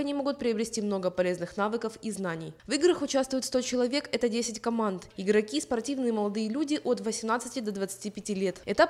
они могут приобрести много полезных навыков и знаний. В играх участвуют 100 человек, это 10 команд. Игроки – спортивные молодые люди от 18 до 25 лет. Этапы